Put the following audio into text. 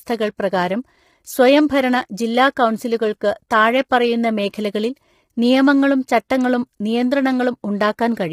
വ്യവസ്ഥകൾ പ്രകാരം സ്വയംഭരണ ജില്ലാ കൗൺസിലുകൾക്ക് താഴെപ്പറയുന്ന മേഖലകളിൽ നിയമങ്ങളും ചട്ടങ്ങളും നിയന്ത്രണങ്ങളും ഉണ്ടാക്കാൻ കഴിയും.